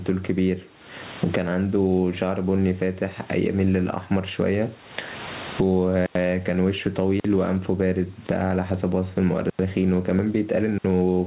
طول كبير وكان عنده شعر بني فاتح يميل للأحمر شوية وكان وشه طويل وأنفه بارز ده على حسب وصف المؤرخين وكمان بيتقال إنه